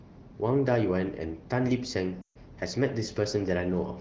Wang Dayuan and Tan Lip Seng has Met This Person that I know of